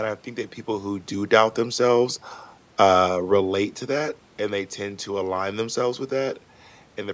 I think that people who do doubt themselves uh, relate to that and they tend to align themselves with that. And the